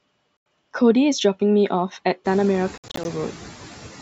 Codey is dropping me off at Tanah Merah Kechil Road